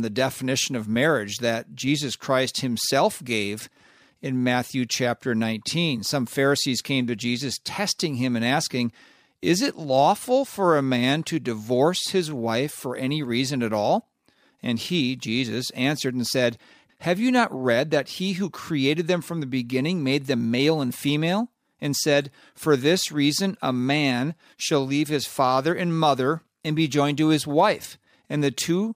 the definition of marriage that Jesus Christ himself gave in Matthew chapter 19. Some Pharisees came to Jesus, testing him and asking, Is it lawful for a man to divorce his wife for any reason at all? And he, Jesus, answered and said, Have you not read that he who created them from the beginning made them male and female? And said, For this reason a man shall leave his father and mother and be joined to his wife, and the two